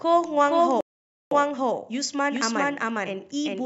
Koh Nguang How Yusman Aman and Ee Boon